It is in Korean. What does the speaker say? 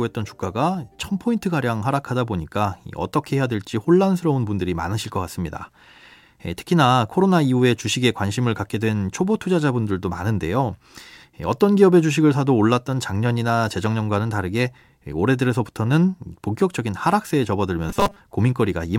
주가가 1,000포인트가량 하락하다 보니까 어떻게 해야 될지 혼란스러운 분들이 많으실 것 같습니다. 예, 특히나 코로나 이후에 주식에 관심을 갖게 된 초보 투자자분들도 많은데요. 예, 어떤 기업의 주식을 사도 올랐던 작년이나 재작년과는 다르게 예, 올해 들에서부터는 본격적인 하락세에 접어들면서 고민거리가